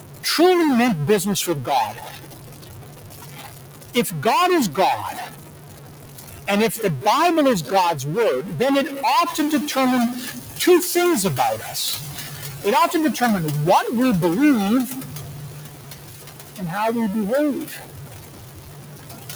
truly meant business with God, if God is God, and if the Bible is God's Word, then it ought to determine two things about us. It ought to determine what we believe and how we behave.